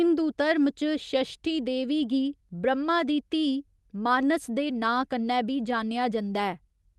हिन्दू धर्म च षश्ठी देवी गी ब्रह्मा दी धीऽ मानस दे नांऽ कन्नै बी जानेआ जंदा ऐ।